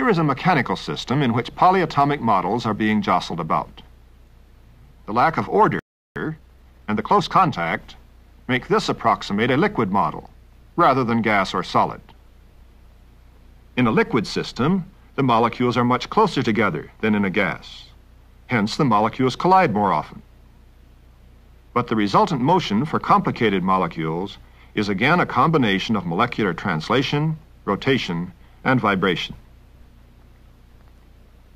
Here is a mechanical system in which polyatomic models are being jostled about. The lack of order and the close contact make this approximate a liquid model rather than gas or solid. In a liquid system, the molecules are much closer together than in a gas. Hence, the molecules collide more often. But the resultant motion for complicated molecules is again a combination of molecular translation, rotation, and vibration.